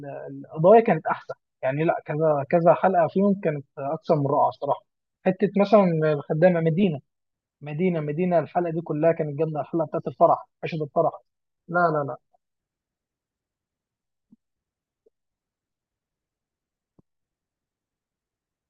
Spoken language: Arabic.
القضايا كانت احسن يعني لا كذا كذا حلقه فيهم كانت اكثر من رائعه الصراحه حته مثلا الخدامه مدينه مدينه مدينه الحلقه دي كلها كانت جامده الحلقه بتاعت الفرح عشان الفرح لا لا لا